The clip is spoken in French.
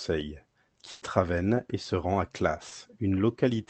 conseil, quitte Ravenne et se rend à Classe, une localité